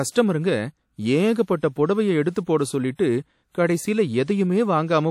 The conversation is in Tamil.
கஸ்டமருங்க ஏகப்பட்ட புடவையை எடுத்து போட சொல்லிட்டு கடைசியில எதையுமே வாங்காம